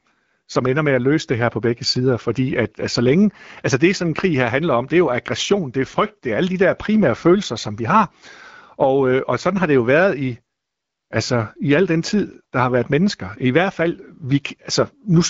som ender med at løse det her på begge sider, fordi at, at så længe, altså det sådan en krig her handler om, det er jo aggression, det er frygt, det er alle de der primære følelser, som vi har, og, øh, og sådan har det jo været i, Altså, i al den tid, der har været mennesker, i hvert fald, vi, altså, nu